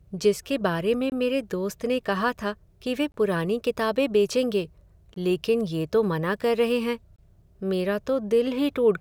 जिसके बारे में मेरे दोस्त ने कहा था कि वे पुरानी किताबें बेचेंगे, लेकिन ये तो मना कर रहे हैं। मेरा तो दिल ही टूट